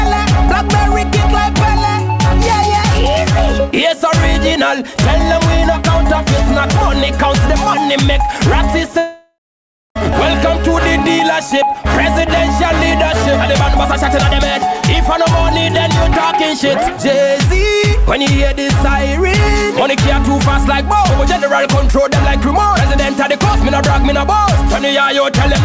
girl. Tell them we no counterfeit, not money counts, the money make. Ratty send Welcome to the dealership. Presidential leadership. And the band was a shot in the bed. If I no money, then you talking shit. Jay Z, when you hear the siren, money care too fast like bow. general control them like remote. President of the coast, me no brag, me no boss. Turn the yo, tell them